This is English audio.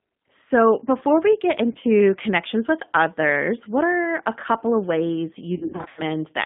So, before we get into connections with others, what are a couple of ways you recommend that